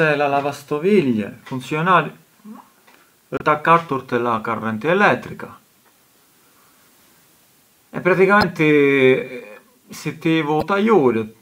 a lavastovigli ë takartur te a correnti elettrica e praticamenti si ti i vu tajurët,